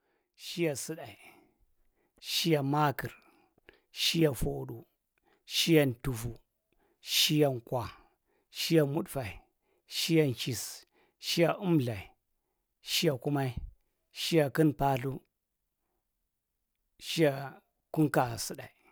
shiya sutdae, shiya maakir, shiya footdu, shiyan’tufu, shiyan’kwa, shiya mudfae, shiyan chis, shiya emtthae chiya kummae shiya kin paalthu, shiya a kum’kaa suddae.